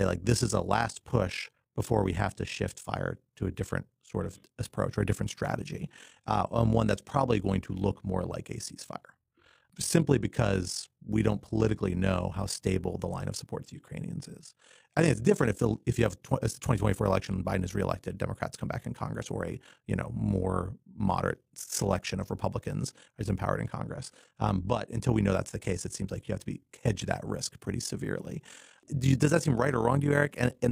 like this is a last push before we have to shift fire to a different sort of approach or a different strategy, uh, and one that's probably going to look more like a ceasefire simply because we don't politically know how stable the line of support to Ukrainians is. I think it's different if the, if you have tw- a 2024 election, and Biden is reelected, Democrats come back in Congress, or a you know more moderate selection of Republicans is empowered in Congress. Um, but until we know that's the case, it seems like you have to be hedge that risk pretty severely. Do you, does that seem right or wrong to you, Eric? And and